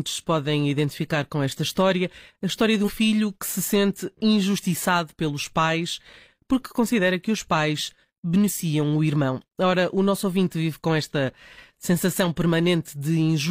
muitos podem identificar com esta história, a história de filho que se sente injustiçado pelos pais porque considera que os pais beneficiam o irmão. Ora, o nosso ouvinte vive com esta sensação permanente de